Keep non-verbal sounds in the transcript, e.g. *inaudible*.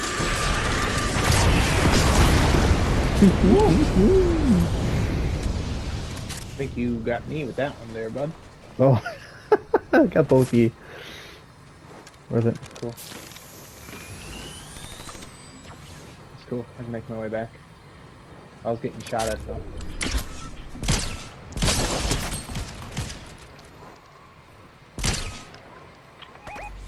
I think you got me with that one there, bud. Oh, *laughs* I got both of you. Where is it. Cool. It's cool. I can make my way back. I was getting shot at though.